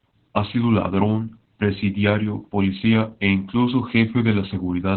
Ha sido ladrón, presidiario, policía e incluso jefe de la Seguridad